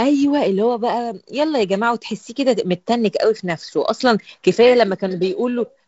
أيوه، اللي هو بقى يالّا يا جماعة وتحسّيه كده متّنِّك أوي في نَفْسه، أصلًا كفاية لمّا كانوا بيقولوا